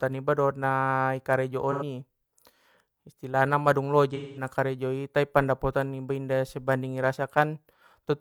niba dohot na i karejoon i, istilahna mandung loja karejoi tai pandapotan niba inda sebanding i rasa kan tontu